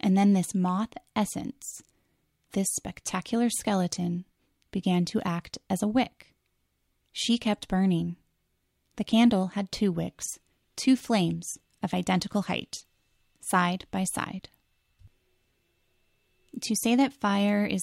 and then this moth essence, this spectacular skeleton, began to act as a wick. She kept burning. The candle had two wicks, two flames of identical height, side by side. To say that fire is